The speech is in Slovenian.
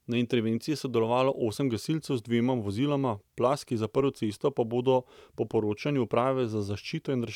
Na intervenciji je sodelovalo osem gasilcev z dvema voziloma, plaz ki je zaprl cesto, pa bodo po poročanju Uprave za zaščito in